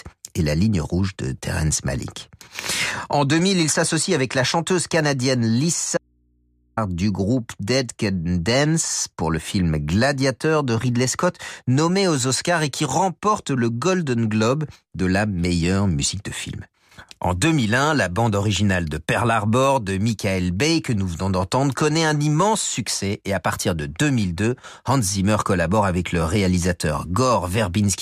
et la ligne rouge de Terence Malik. En 2000, il s'associe avec la chanteuse canadienne Lisa du groupe Dead Can Dance pour le film Gladiateur de Ridley Scott, nommé aux Oscars et qui remporte le Golden Globe de la meilleure musique de film. En 2001, la bande originale de Pearl Harbor de Michael Bay que nous venons d'entendre connaît un immense succès et à partir de 2002, Hans Zimmer collabore avec le réalisateur Gore Verbinski